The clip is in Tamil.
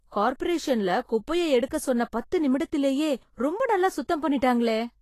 கார்பரேஷன்ல குப்பையை எடுக்க சொன்ன பத்து நிமிடத்திலேயே ரொம்ப நல்லா சுத்தம் பண்ணிட்டாங்களே.